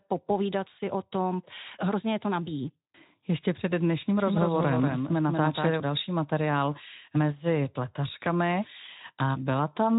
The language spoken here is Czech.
popovídat si o tom, hrozně je to nabíjí. Ještě před dnešním rozhovorem jsme natáčeli další materiál mezi pletařkami a byla tam